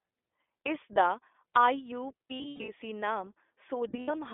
ਇਸ ਦਾ ਆਈਊਪੀਏਸੀ ਨਾਮ ਸੋਡਿਅਮ